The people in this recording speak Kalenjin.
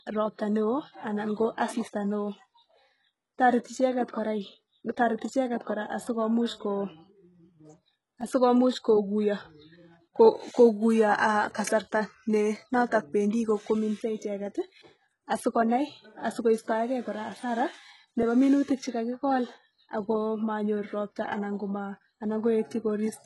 robta neon anan ko asista neon tareti icheket koraa asikomuch koguiyos kasarta nenoto kwendi kominse icheket asikonai asikosteigei Nebo minutik chekakikol akomanyor robta anan koyetui koristo